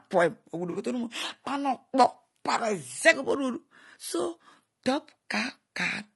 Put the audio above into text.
okpo pana ezegh bho oru so tabh kaar kaar